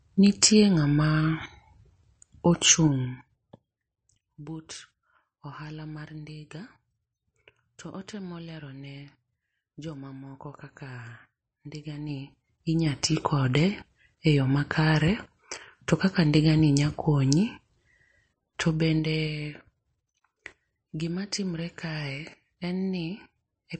Nitie ng'ama ochung', but ohala mar ndiga to otemo lero ne jo mamoko kaka dinga ni inya ti kode e yo makare to kaka ndiga ni nya konyi to bende gi timre kae en ni e